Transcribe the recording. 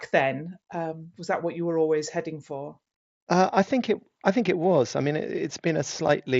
then? Um, was that what you were always heading for? Uh, I think it. I think it was. I mean, it, it's been a slightly